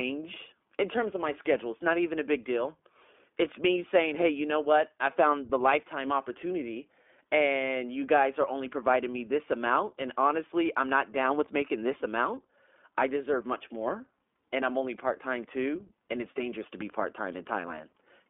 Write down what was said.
change in terms of my schedule. It's not even a big deal. It's me saying, hey, you know what? I found the lifetime opportunity and you guys are only providing me this amount. And honestly, I'm not down with making this amount. I deserve much more. And I'm only part time too. And it's dangerous to be part time in Thailand